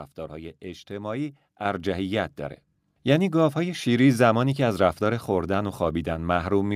رفتارهای اجتماعی ارجحیت داره. یعنی گاوهای شیری زمانی که از رفتار خوردن و خوابیدن محروم